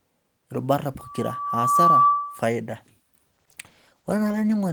ilbata pokira, asar ofaida. Olaininingoni